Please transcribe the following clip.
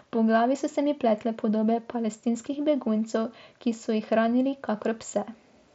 Po glavi so se mi pletle podobe palestinskih beguncev, ki so jih hranili kakor pse.